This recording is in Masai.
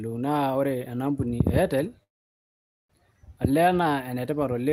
naa ore ena ambuni ee Airtel olee naa enetipat oleng